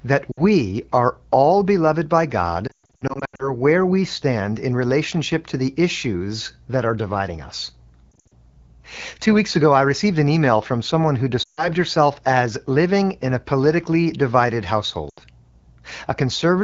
that we are all beloved by God no matter where we stand in relationship to the issues that are dividing us. Two weeks ago, I received an email from someone who described herself as living in a politically divided household. A conservative